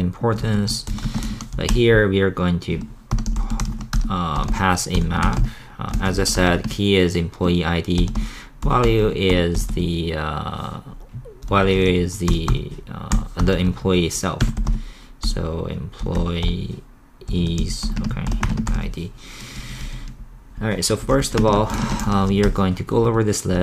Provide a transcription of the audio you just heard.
importance. But here we are going to uh, pass a map. Uh, as I said, key is employee ID, value is the uh, value is the uh, the employee itself so employee is okay id all right so first of all we um, you're going to go over this list